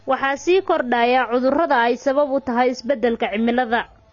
Waxaa sii kordhaya cudurrada ay sabab u tahay isbedelka cimilada.